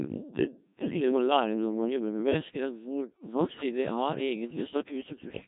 det Det lille man lærer når man jobber med mennesker at hvor vanskelig det er egentlig å snakke ustrukturert.